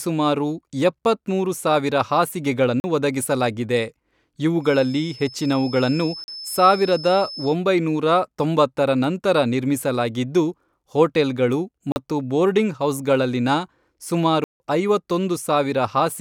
ಸರಿಸುಮಾರು ಎಪ್ಪತ್ಮೂರು ಸಾವಿರ ಹಾಸಿಗೆಗಳನ್ನು ಒದಗಿಸಲಾಗಿದೆ, ಇವುಗಳಲ್ಲಿ ಹೆಚ್ಚಿನವುಗಳನ್ನು ಸಾವಿರದ ಒಂಬೈನೂರ ತೊಂಬತ್ತರ ನಂತರ ನಿರ್ಮಿಸಲಾಗಿದ್ದು, ಹೋಟೆಲ್ಗಳು ಮತ್ತು ಬೋರ್ಡಿಂಗ್ ಹೌಸ್ಗಳಲ್ಲಿನ ಸುಮಾರು ಐವತ್ತೊಂದು ಸಾವಿರ